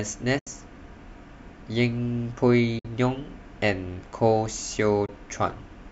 Jimenez Yeng Pway Ngon and Koh Seow Chuan